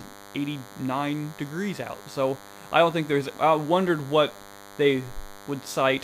89 degrees out. So I don't think there's. I wondered what they would cite